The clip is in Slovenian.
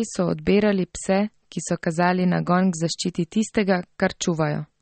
so odbirali pse, ki so kazali nagon k zaščiti tistega, kar čuvajo.